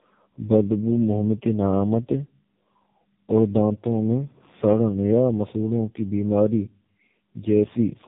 badbu moh te na avat haur daton ma sad rahya masudon Ki bimari Jaisi